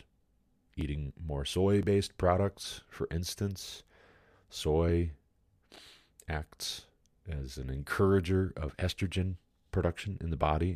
eating more soy based products, for instance. Soy acts as an encourager of estrogen production in the body,